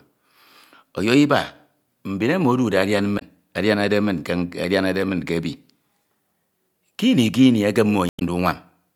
ọyọhọ iba mbin emi odude odian min adinade min ke ñ adianade min ke ebi kini kini emi mmo eyende unwam